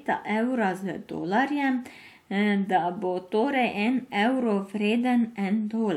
evra z dolarjem, da bo torej en evro vreden en